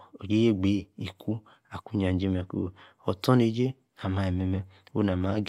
yabea taa-bi-si ikuu, akwaa isasay Mee Koo, ostormalay asamee, onamee,